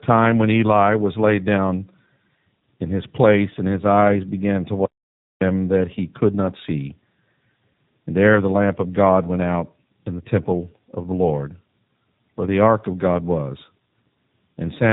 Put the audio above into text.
time when Eli was laid down in his place, and his eyes began to dim that he could not see, and ere the lamp of God went out in the temple of the Lord, where the ark of God was, and